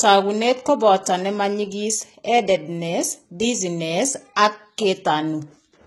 Taakunet koboto ne ma nyigis headedness, dizziness, ak ketanu.